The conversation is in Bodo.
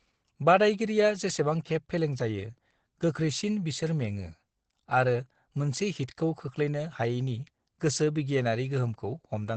बादायगिरिया जेसेबां खेब फेलें जायो, गोख्रैसिन बिसोर मेङो, आरो मोनसे हिटखौ खोख्लैनो हायैनि गोसो बिगियानारि गोहोमखौ हमदांनो